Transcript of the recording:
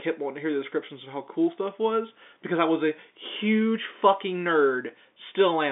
kept wanting to hear the descriptions of how cool stuff was because I was a huge fucking nerd. Still